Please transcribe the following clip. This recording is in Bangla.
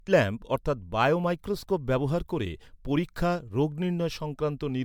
ল্যাম্প অর্থাৎ বায়োমাইক্রোস্কোপ ব্যবহার করে পরীক্ষা, রোগ নির্ণয় সংক্রান্ত